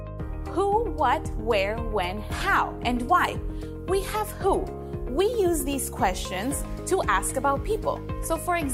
Who, what, where, when, how, and why. We have who. We use these questions to ask about people. So, for